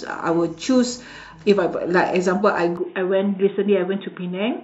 I will choose if I v~ like example I go I went recently I went to penang